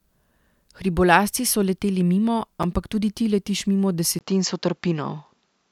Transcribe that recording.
Hribolazci so leteli mimo, ampak tudi ti letiš mimo desetin sotrpinov.